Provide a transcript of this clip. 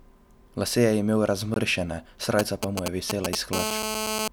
Lase je imel razmršene, srajca pa mu je visela iz hlač.